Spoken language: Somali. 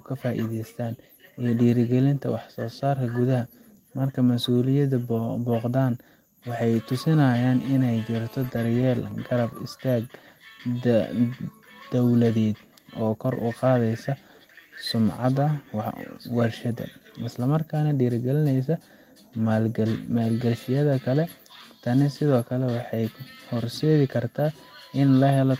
ka faa’iideystaan, iyo dhiirrigelinta wax soosaarka gudaha. Marka masuuliyiin booqdaan, waxay tusinaysaa in ay jirto daryeel iyo garab istaag dawladeed oo kor u qaadaysa sumcadda warshadda, islamarkaana dhiirrigelin u ah maal gashadayaasha kale. Tani sidoo kale waxay horseedi kartaa in la helo